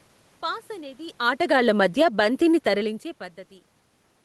Pass అనేది ఆటగాళ్ల మధ్య బంతిని తరలించే పద్ధతి.